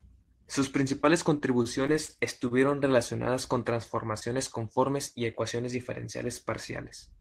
Sus principales contribuciones estuvieron relacionadas con transformaciones conformes y ecuaciones diferenciales parciales.